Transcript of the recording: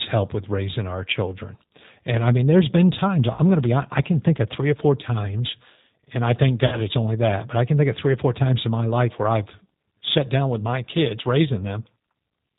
help with raising our children, and I mean, there's been times I'm going to be. I can think of three or four times, and I thank God it's only that, but I can think of three or four times in my life where I've sat down with my kids, raising them,